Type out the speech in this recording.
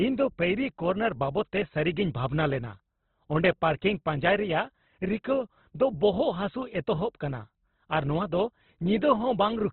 ᱤᱧᱫᱚ ᱯᱮᱭᱨᱤ ᱠᱚᱨᱱᱟᱨ ᱵᱟᱵᱚᱫᱛᱮ ᱥᱟᱹᱨᱤᱜᱮᱧ ᱵᱷᱟᱵᱽᱱᱟ ᱞᱮᱱᱟ ᱾ ᱚᱸᱰᱮ ᱯᱟᱨᱠᱤᱝ ᱯᱟᱧᱡᱟᱭ ᱨᱮᱭᱟᱜ ᱨᱤᱠᱟᱹ ᱫᱚᱵᱚᱦᱚᱜ ᱦᱟᱹᱥᱩ ᱮᱛᱚᱦᱚᱵ ᱠᱟᱱᱟ, ᱟᱨ ᱱᱚᱶᱟᱫᱚ ᱧᱤᱫᱟᱹᱦᱚᱸ ᱵᱟᱝ